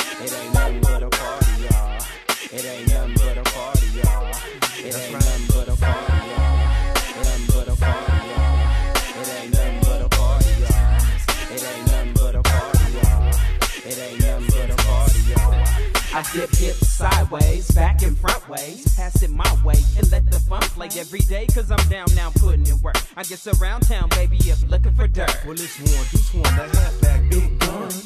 It ain't nothing but a party, y'all. It ain't nothing but a party, y'all. It ain't nothing. I get hit sideways, back and front ways. Pass it my way and let the fun play every day. Cause I'm down now putting in work. I guess around town, baby, if looking for dirt. Well, it's one, deuce one, the halfback, big gun.